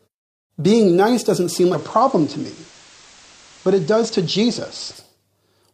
Being nice doesn't seem like a problem to me, but it does to Jesus.